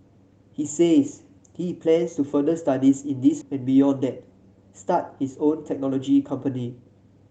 he says he plans to further studies in this and beyond that start his own technology company